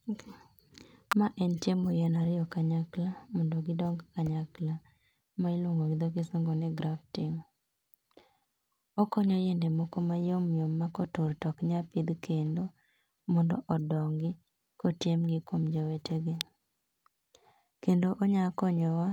Ma en chomo ariyo kanyakla mondo gidong kanyakla ma iluong gi dho kisungu ni grafting. Okonyo yiende moko mayomyom ma kotur tok nyal pidh kendo mondo odongi kochom gi kuom jowetegi. Kendo onyalo konyowa